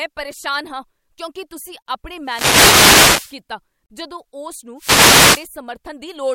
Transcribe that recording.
ਪਰੇਸ਼ਾਨ ਹਾਂ ਕਿਉਂਕਿ ਤੁਸੀਂ ਆਪਣੇ ਮੈਨੇਜਰ ਨੂੰ ਨਿਰਾਸ਼ ਕੀਤਾ ਜਦੋਂ ਉਸ ਨੂੰ ਤੁਹਾਡੇ ਸਮਰਥਨ ਦੀ ਲੋੜ